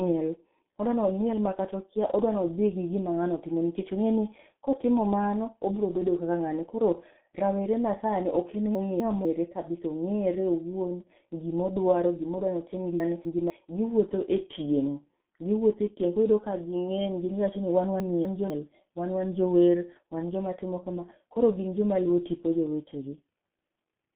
omiel. Oda nomiel makata okia, odwa nodhi gi gima ng'ano timo nikech ong'e ni kotimo mano, obro bedo kaka ng'ane. Koro rawere masani ok en ng'ama ong'ere kabisa ong'ere owuon, gimodwaro, gimodwa notim gi ngimane, giwuotho e tieng'. Giwuothe e tieng' koro iyudo ka ging'eny giwacho ni wan wan jomiel, wan wan jower, wan joma timo kama. Koro gin joma luwo tipo jowetegi